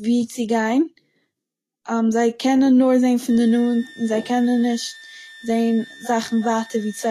ווי צו גיין זיי קענען נאר זעהן פון דער נאנט און זיי קענען נישט זעהן זאכן ווייטער ווי צוועלף